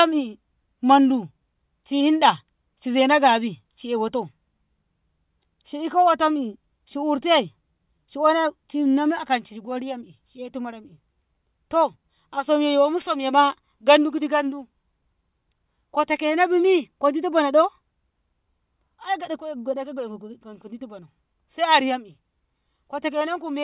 mandu si hinɗa si zana gabi si e' woto si iko wotommi si urte si namno akanci shigo riyammi shi etu marami to a gandu kiti gandu kotena bumi ko ditu bono do ai godeko ko ditu bono sai a riyamɓi kotekeno ku